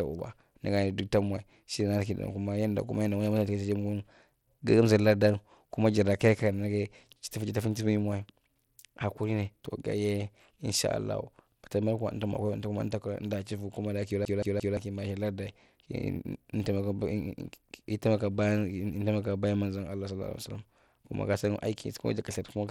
uba niganye duk tamwawa yendo kuma yenda muna chuchinmu girzir lardi kuma jarla kayar nak ganye jarta faemchi mima hakurine faw ganye inshallahu ka tam mwa kwa imta achiving kuma kiwula ki bana emdur larde emta mwa ka bayang manzon allah sallallahu alai wasallam ai takira kathir